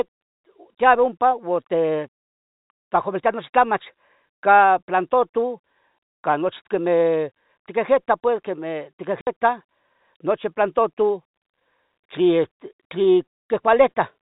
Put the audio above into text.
tiaveh ompa uo ticahaviltia mach tlamach, plantuto tiquehgueta nochi plantuto tli ticualetah,